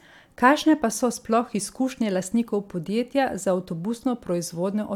Kakšne pa so sploh izkušnje lastnikov podjetja z avtobusno proizvodnjo